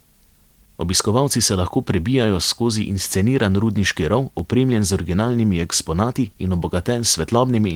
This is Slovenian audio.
Obiskovalci se lahko prebijajo skozi insceniran rudniški rov, opremljen z originalnimi eksponati in obogaten s svetlobnimi